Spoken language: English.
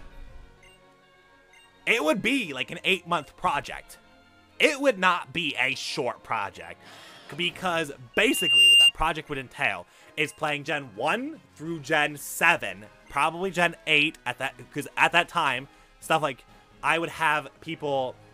it would be like an eight month project it would not be a short project because basically what that project would entail is playing Gen 1 through Gen 7, probably Gen 8 at that because at that time stuff like I would have people